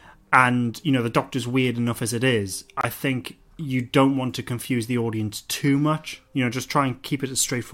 and, you know, the Doctor's weird enough as it is, I think you don't want to confuse the audience too much. You know, just try and keep it as straightforward